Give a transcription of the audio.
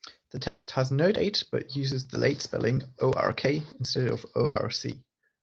The text has no date, but uses the late spelling "Ork" instead of "Orc".